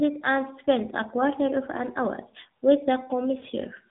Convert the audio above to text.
and spent a quarter of an hour with the Commissaire.